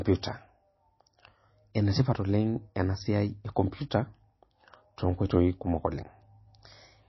computer. Enetipat oleng enasiai e computer, tonkoitoii kumok oleng.